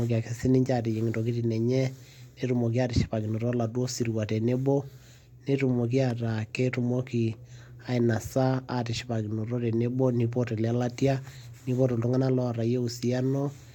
ake sii ninche aateyieng intokitin enye. netumoki aatishipakinoto oladuoo sirua tenebo. netumoki ataa ketumoki, ainasa aatishipakinoto tenebo, nipot ilelatia neipot iltunganak ootayie usiano,